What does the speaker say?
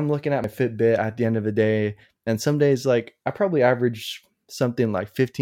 I'm looking at Fitbit at the end of the day. And some days, like, I probably average something like